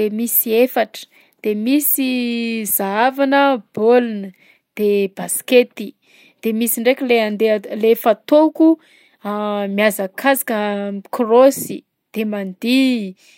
de misy efatra, de misy zahavana baolina de baskety, de misy ndraiky le andeha t- le fataoko mihazakazaka mikraosy, de mandihy,